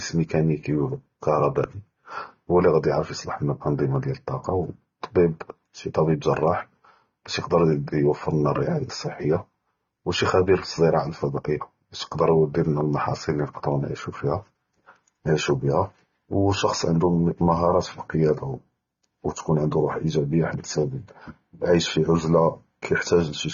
מכאני ו כהרבאי, הוא לי ראדי יערף יצרחנא אלאנס’ומה דיאל אלטאקה ו טביב, שי טביב ג’ראח, באש יידר יופראלנא אלריעיה אלסחיה, ו שי ח’ביר פזראעה אלפדאאיה באש יידרלנא אלמחאצ’ל לי נבקא ונעישו פיהא, נעישו ביהא, ו איש ענדו מהאראת פאלקיאדה, ו תיכון ענדו רוח إيجابية חית עאיש פיעזלה כיתח’תאג’ לשי